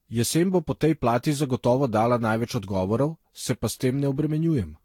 Jesen bo po tej plati zagotovo dala največ odgovorov, se pa s tem ne obremenjujem.